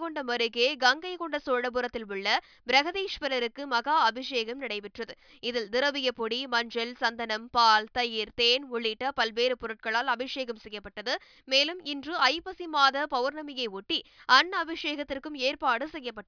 ஜெயகொண்டம் அருகே கங்கை கொண்ட சோழபுரத்தில் உள்ள பிரகதீஸ்வரருக்கு மகா அபிஷேகம் நடைபெற்றது இதில் திரவிய பொடி மஞ்சள் சந்தனம் பால் தயிர் தேன் உள்ளிட்ட பல்வேறு பொருட்களால் அபிஷேகம் செய்யப்பட்டது மேலும் இன்று ஐப்பசி மாத பௌர்ணமியை ஒட்டி அன்ன அபிஷேகத்திற்கும் ஏற்பாடு செய்யப்பட்டுள்ளது